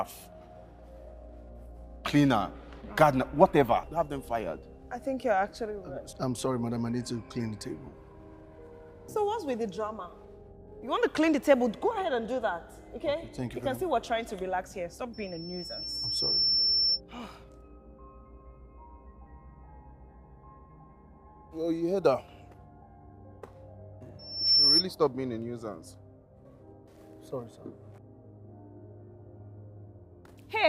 cleaner, gardener, whatever, have them fired. I think you're actually right. I'm sorry, madam, I need to clean the table. So what's with the drama? You want to clean the table, go ahead and do that, okay? Thank you. You can see we're trying to relax here. Stop being a nuisance. I'm sorry. Well, you heard her. She really stop being a nuisance. Sorry, sir. Hey,